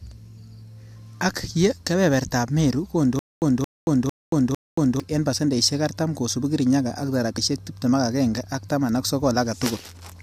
Ak ye kebebert ab Meru kondoe en pasendeisiek Artam, kosiibu Kirinyaga ak Tharaka pasendeisiek tibtem ak agenge ak taman ak sogol agetugul.